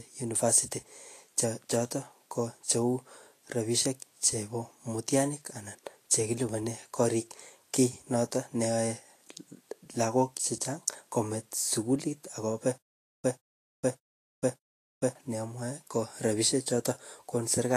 univeristy. Che chotok ko cheu rabisiek chebo mutianik anan che kilipane korik. Kiy notok neae lagok chechang kometo sukulit akobe ne amwae, ko rabisiek chotok kon serikali